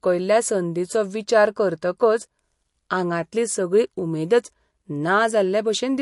चुकयल्ल्या संदींचो विचार करतकच आंगांतली सगळी उमेदच ना जाल्लेभशेन